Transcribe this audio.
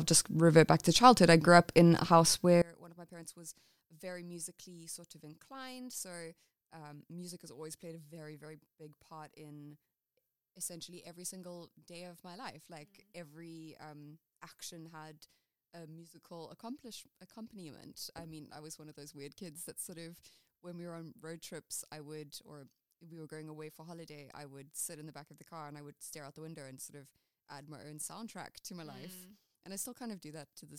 just revert back to childhood. I grew up in a house where one of my parents was very musically sort of inclined. So um, music has always played a very, very big part in essentially every single day of my life. Like mm. every um, action had a musical accomplish accompaniment. I mean, I was one of those weird kids that sort of when we were on road trips, I would or we were going away for holiday, I would sit in the back of the car and I would stare out the window and sort of add my own soundtrack to my mm. life. And I still kind of do that to this